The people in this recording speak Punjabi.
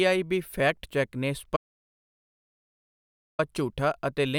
ਪੀਆਈਬੀ ਫੈਕਟ ਚੈੱਕ ਨੇ ਸਪਸ਼ਟ ਝੂਠਾ ਅਤੇ